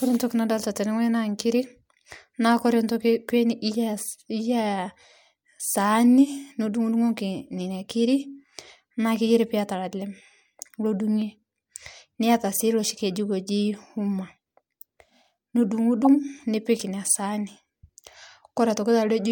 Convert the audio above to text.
Kore ntoki nadolita tene naa nkiri naa kore ntoki ekwee iyas iyaa sahani nidung'dung'oki nenia kirii naa keyari piata lalem lodungie niata sii loshi kejiko ejii uma nidungdung nipik inia sahani kore otoki taldee